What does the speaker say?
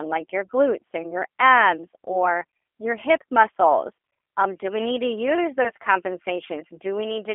like your glutes and your abs or your hip muscles? Um, do we need to use those compensations? Do we need